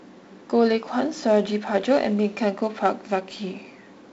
Goh Lay Kuan Suradi Parjo and Milenko Prvacki